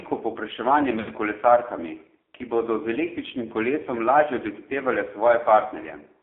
veliko povpraševanje kolesarkami, ki bodo z električnim kolesom lažje dohitevale svoje partnerje.